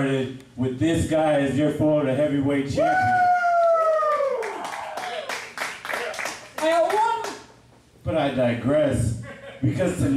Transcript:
started with this guy as your Florida heavyweight champion. But I digress. Because